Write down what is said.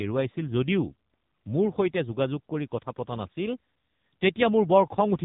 হেৰুৱাইছিল যদিও মোৰ সৈতে যোগাযোগ কৰি কথা পতা নাছিল তেতিয়া মোৰ বৰ খং